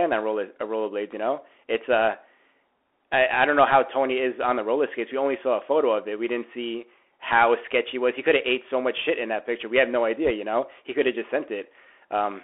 on roller uh, rollerblades. You know, it's uh, I, I don't know how Tony is on the roller skates. We only saw a photo of it. We didn't see how sketchy was. He could have ate so much shit in that picture. We have no idea. You know, he could have just sent it. Um,